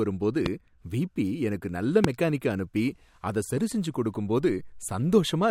வரும்போது விபி எனக்கு நல்ல மெக்கானிக்க அனுப்பி அத சரி செஞ்சு கொடுக்கும்போது சந்தோஷமா